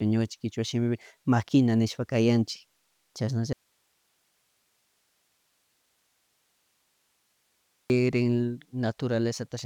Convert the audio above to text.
ñuka kichwa shimipe maquina nishpa kayanchik chashana respirareren naturalezata